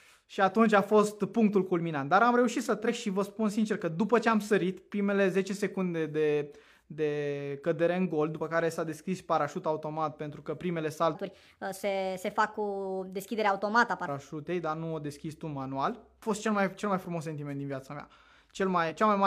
și atunci a fost punctul culminant. Dar am reușit să trec și vă spun sincer că după ce am sărit primele 10 secunde de, de cădere în gol, după care s-a deschis parașut automat pentru că primele salturi uh, se, se fac cu deschiderea automată a parașutei, dar nu o deschizi tu manual. A fost cel mai, cel mai frumos sentiment din viața mea. Cel mai, cea mai mare